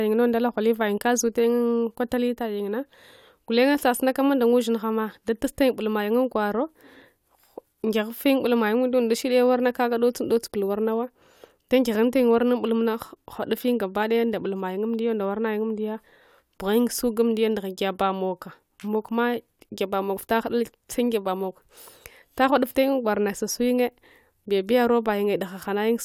nau ndala ghwalivayung kazutsyung unkwata lilayung na gulenye sesunaka mandang uslinhama datuslayung bulngayung umgwaro ngehuvyung mbulmayung unda undashide gwama kaga dotsun dotsul warna wo tagighunuayung unwarna unbulmuna ghwadufyun gabadaya nda bulmayung umdiya nda warnayun amdiya bughunyung shuga amdiya ndagyaba moka mokm gyabsmok vlta ghudul funyung gyabamoka vila ghwaduft ayung gwarns sasutayungye bebiya robayungye dehaghanayung sudaghuva